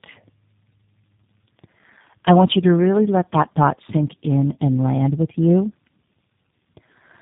it. I want you to really let that thought sink in and land with you.